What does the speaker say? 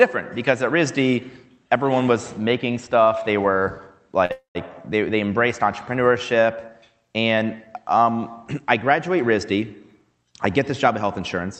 different because at RISD, everyone was making stuff. They were like, they, they embraced entrepreneurship. And um, I graduate RISD, I get this job at health insurance.